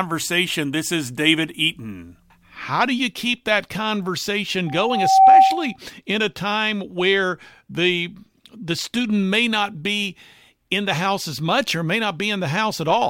conversation, this is David Eaton. How do you keep that conversation going, especially in a time where the the student may not be in the house as much or may not be in the house at all?